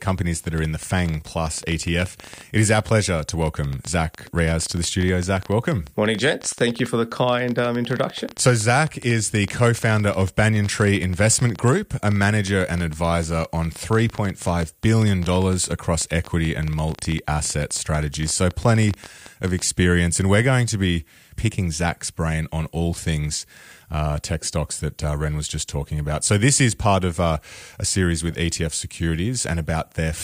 companies that are in the FANG Plus ETF. It is our pleasure to welcome Zach Riaz to the studio. Zach, welcome. Morning, gents. Thank you for the kind um, introduction. So, Zach is the co founder of Banyan Tree Investment Group, a manager and advisor on $3.5 billion across equity and multi asset strategies. So, plenty of experience. And we're going to be picking Zach's brain on all things uh, tech stocks that uh, Ren was just talking about. So, this is part of uh, a series with ETF Securities and about their